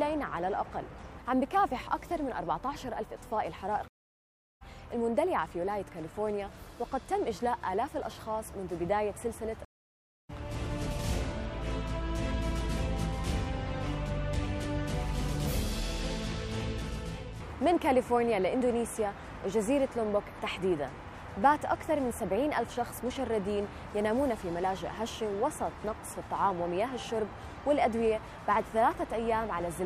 على الأقل عم بكافح أكثر من 14 ألف إطفاء الحرائق المندلعة في ولاية كاليفورنيا وقد تم إجلاء آلاف الأشخاص منذ بداية سلسلة من كاليفورنيا لإندونيسيا وجزيرة لومبوك تحديداً بات أكثر من 70 ألف شخص مشردين ينامون في ملاجئ هشة وسط نقص في الطعام ومياه الشرب والأدوية بعد ثلاثة أيام على